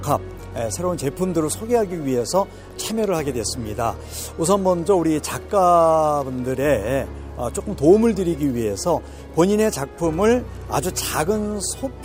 새로운 제품들을 소개하기 위해서 참여를 하게 됐습니다. 우선 먼저 우리 작가분들의 어, 조금 도움을 드리기 위해서 본인의 작품을 아주 작은 소품으로